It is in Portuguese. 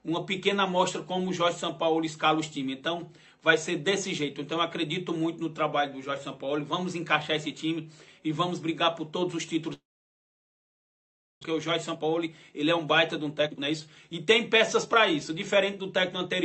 uma pequena amostra como o Jorge Sampaoli escala os times. Então, vai ser desse jeito. Então, acredito muito no trabalho do Jorge Sampaoli. Vamos encaixar esse time e vamos brigar por todos os títulos o Jorge Sampaoli, ele é um baita de um técnico, não é isso? E tem peças para isso. Diferente do técnico anterior,